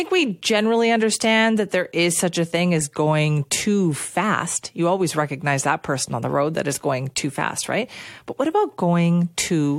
think we generally understand that there is such a thing as going too fast. You always recognize that person on the road that is going too fast, right? But what about going too